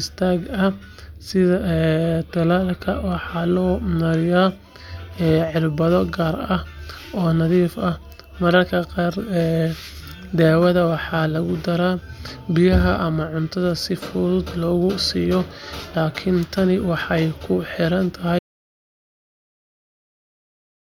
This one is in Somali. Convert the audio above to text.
istaag ah sida tallaalka waxaa loo mariyaa cirbado gaar ah oo nadiif ah mararka qaar daawada waxaa lagu daraa biyaha ama cuntada si fudud loogu siiyo laakiin tani waxay ku xiran tahay